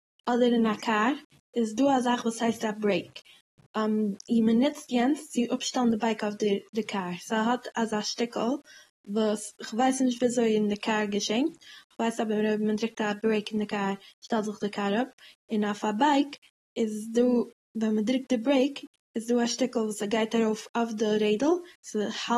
אדער אין א קאר איז דא א זאך וואס הייסט א ברעיק, און מען נוצט יענץ צו אפשטעלן די בייק אדער די קאר, ס'האט אזא שטיקל וואס כ'ווייס נישט ווי אזוי אין די קאר געשענט כ'ווייס אבער אז מ'דרוקט א ברעיק אין די קאר שטעלט זיך די קאר אפ און אויף א בייק איז דא ווען מ'דרוקט די ברעיק איז דא א שטיקל וואס ס'גייט ארויף אויף די רעדל ס'האלט